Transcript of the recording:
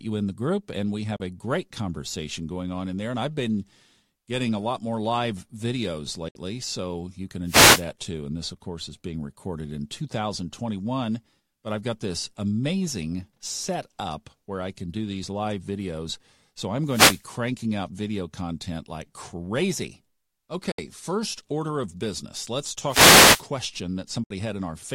you in the group and we have a great conversation going on in there and I've been getting a lot more live videos lately, so you can enjoy that too. And this, of course, is being recorded in 2021. But I've got this amazing setup where I can do these live videos. So I'm going to be cranking out video content like crazy. Okay, first order of business. Let's talk about a question that somebody had in our